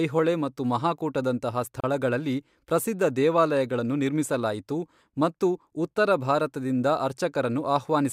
ಐಹೊಳೆ ಮತ್ತು ಮಹಾಕೂಟದಂತಹ ಸ್ಥಳಗಳಲ್ಲಿ ಪ್ರಸಿದ್ಧ ದೇವಾಲಯಗಳನ್ನು ನಿರ್ಮಿಸಲಾಯಿತು ಮತ್ತು ಉತ್ತರ ಭಾರತದಿಂದ ಅರ್ಚಕರನ್ನು